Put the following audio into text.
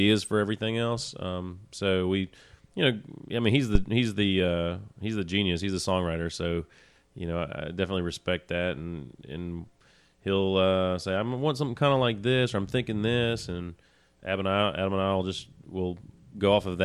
ideas for everything else. Um, so we, you know, I mean, he's the he's the uh, he's the genius. He's the songwriter. So you know, I definitely respect that, and and he'll uh, say, "I want something kind of like this," or "I'm thinking this," and Adam and I, Adam and I will just will go off of